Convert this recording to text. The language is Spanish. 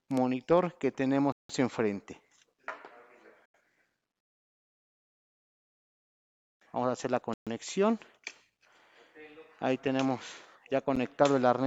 monitor que tenemos enfrente. Vamos a hacer la conexión. Ahí tenemos ya conectado el arnés